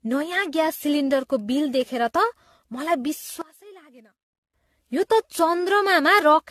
नयाँ ग्याँस सिलिन्डरको बिल देखेर त मलाई विश्वासै लागेन। यो त चन्द्रमामा रकेट